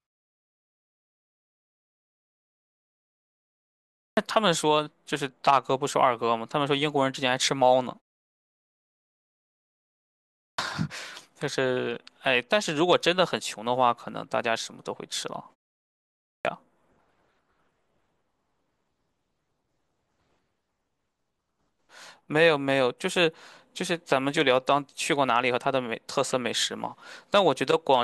但是他们说就是大哥不说二哥嘛，他们说英国人之前还吃猫呢，就是哎，但是如果真的很穷的话，可能大家什么都会吃了。对呀。没有没有，就是就是咱们就聊当去过哪里和它的美特色美食嘛。但我觉得广